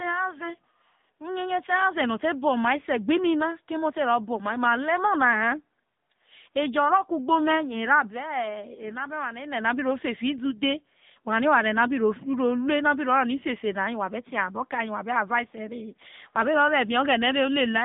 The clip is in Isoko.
nyaze uye ye te nya ze na yo ote bo omai ese gbe ini na keme ote ro bo omai male emo na ha ejo ro kugbe ome ero abo e ab ro ne fe efe idudhe wha rie oware no abi ro ine no abi ro wani fe efe na ha yo wa be tehe abo kae yo wha be advice ri hi wha be ro re eme oghene ro lelia